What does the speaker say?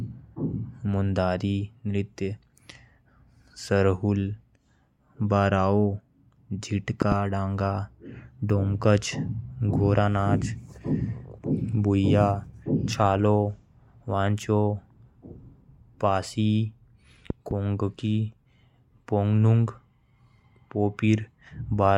के कुछ जनजातीय नृत्य छऊ डोमकच। लहसुआ, झुमता, फिरकल, पांता